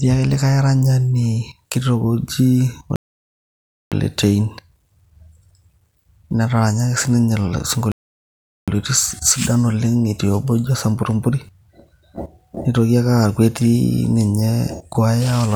ake likae olaranyani kitok oji Ole Tein, netaranya ake sii ninye isinkolioitin sidan oleng etii obo oji osampurimpuri. Nitoki ake aaku etii kwaya oo